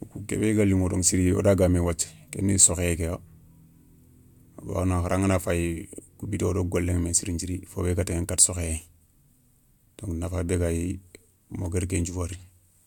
Wo kou kébé ga liηo daηa siri wo da gamé wathia ké ni sokhoyé ké ya, bawona hara ngana fayi kou bito wo do goléηa mé siri nthiri fo bé ga taηana katta sokhoyé, keηa nafa bégayi mogari kenthiou wori